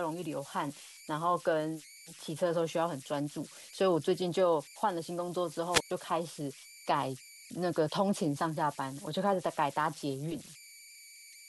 容易流汗，然后跟骑车的时候需要很专注，所以我最近就换了新工作之后，就开始改那个通勤上下班，我就开始改搭捷运。